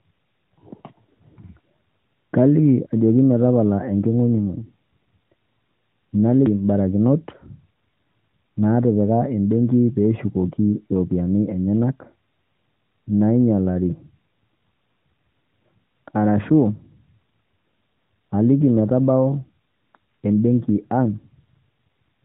Kaliki ajoki metapala enking'unyung'uny. Naliki imbarakinot naatipika embenki peeshukoki iropiani enyenak nainyalari arashu aliki metabau embenki ang'